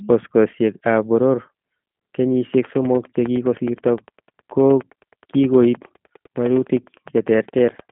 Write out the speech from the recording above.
oskosiek ab boror kenyisiek somok chekikosirto kokikoib woolutik che terter,